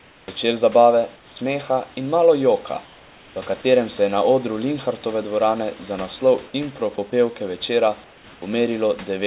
večer zabave, smeha in malo joka, v katerem se je na odru Linhartove dvorane za naslov impro popevke večera pomerilo devet